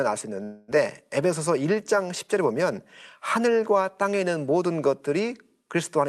알 수 있는데 에베소서 1장 10절에 보면 하늘과 땅에 있는 모든 것들이 그리스도